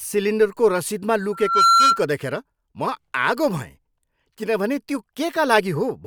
सिलिन्डरको रसिदमा लुकेको शुल्क देखेर म आगो भएँ किनभने त्यो केका लागि हो